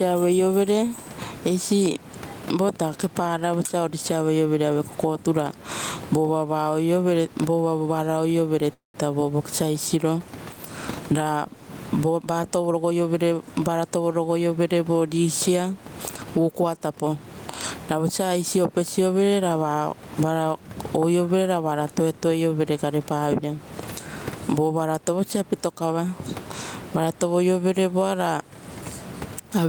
avepaiovere vo kepara, ra vova vara ouiovere vokisaesi, ra vo vara tovoro-goiovere vesiri ukoa tapo. Ra vosa aesi opesio vere ravara ouiovere ra vara toetoe io gare pa vira, vo vara to vosia pitakava. Vara tovoiovere voa ra